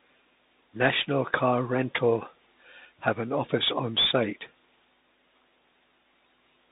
National Car Rental have an office onsite.